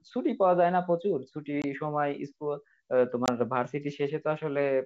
ছুটি পাওয়া যায় না প্রচুর ছুটি সময় স্কুল আহ, তোমার ভার্সিটি শেষে তো আসলে